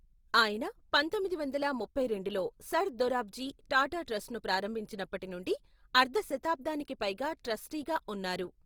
ఆయన పంతొమ్మిది వందల ముప్పై రెండులో సర్ దొరాబ్జీ టాటా ట్రస్ట్ను ప్రారంభించినప్పటి నుండి అర్ధ శతాబ్దానికి పైగా ట్రస్టీగా ఉన్నారు.